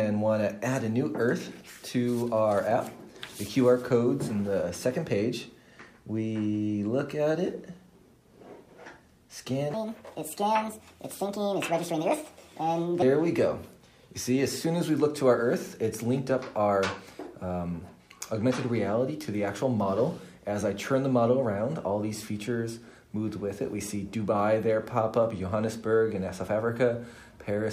and want to add a new Earth to our app. The QR code's in the second page. We look at it scanning, it scans, it's thinking, it's registering the Earth, and there we go. You see, as soon as we look to our Earth, it's linked up our um, augmented reality to the actual model. As I turn the model around, all these features moved with it. We see Dubai there pop up, Johannesburg in South Africa, Paris,